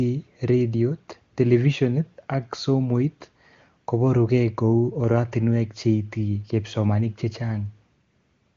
redoit, televisionit ak somoit koborukee kou oratinwek cheitini kepsomanink chechang